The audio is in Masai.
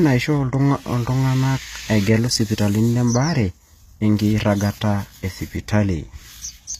naaisho oltung'ani egelu sipitali tembaare enkiragata esipitali